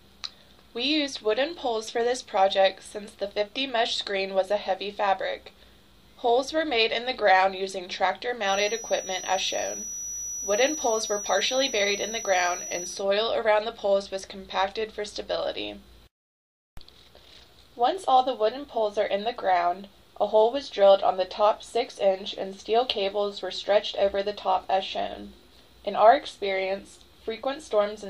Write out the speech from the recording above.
We used wooden poles for this project since the 50 mesh screen was a heavy fabric. Holes were made in the ground using tractor mounted equipment as shown. Wooden poles were partially buried in the ground and soil around the poles was compacted for stability. Once all the wooden poles are in the ground, a hole was drilled on the top 6 inch and steel cables were stretched over the top as shown. In our experience, frequent storms and